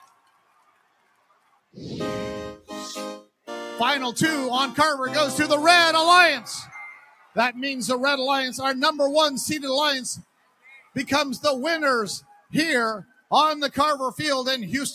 Final two on Carver goes to the Red Alliance. That means the Red Alliance, our number one seeded alliance, becomes the winners here on the Carver Field in Houston,